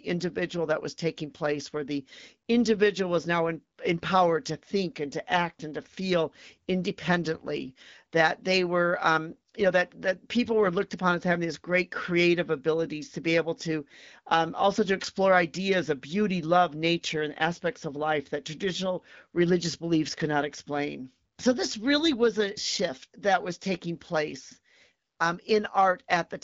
individual that was taking place, where the individual was now in, empowered to think and to act and to feel independently, that they were, um, you know, that, that people were looked upon as having these great creative abilities to be able to um, also to explore ideas of beauty, love, nature, and aspects of life that traditional religious beliefs could not explain. So, this really was a shift that was taking place um, in art at the